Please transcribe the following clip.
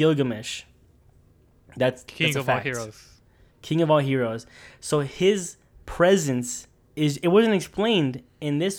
Gilgamesh. That's king that's of fact. all heroes. King of all heroes. So his presence is it wasn't explained in this